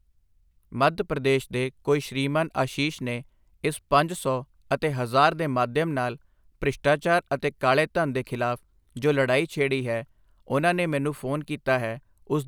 ਮੱਧ ਪ੍ਰਦੇਸ਼ ਦੇ ਕੋਈ ਸ਼੍ਰੀਮਾਨ ਆਸ਼ੀਸ਼ ਨੇ ਇਸ ਪੰਜ ਸੌ ਅਤੇ ਹਜ਼ਾਰ ਦੇ ਮਾਧਿਅਮ ਨਾਲ ਭ੍ਰਿਸ਼ਟਾਚਾਰ ਅਤੇ ਕਾਲੇ ਧਨ ਦੇ ਖਿਲਾਫ਼ ਜੋ ਲੜਾਈ ਛੇਡ਼ੀ ਹੈ, ਉਨ੍ਹਾਂ ਨੇ ਮੈਨੂੰ ਫੋਨ ਕੀਤਾ ਹੈ, ਉਸ